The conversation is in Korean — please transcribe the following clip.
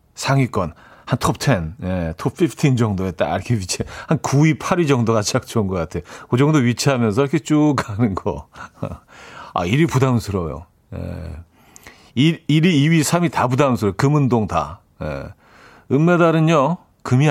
상위권, 한 톱10, 예, 톱15 정도에 딱 이렇게 위치해. 한 9위, 8위 정도가 딱 좋은 것 같아요. 그 정도 위치하면서 이렇게 쭉 가는 거. 아, 1위 부담스러워요. 예. 1, 1위, 2위, 3위 다 부담스러워요. 금은동 다. 예. 은메달은요, 금이